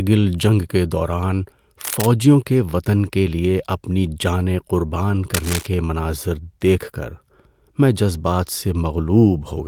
جنگ کے دوران فوجیوں کے وطن کے لیے اپنی جانیں قربان کرنے کے مناظر دیکھ کر میں جذبات سے مغلوب ہو